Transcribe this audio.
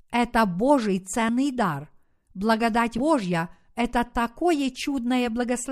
Это Божий ценный дар. Благодать Божья – это такое чудное